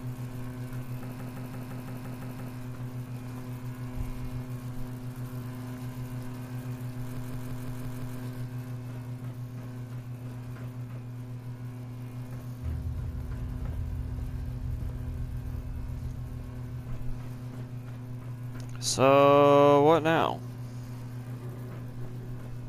So, what now?